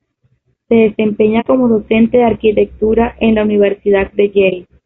Se desempeña como docente de arquitectura en la Universidad de Yale.